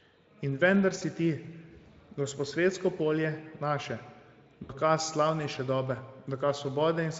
In vendar si ti, Gosposvetsko polje, naše, dokaz slavnejše dobe, dokaz svobode in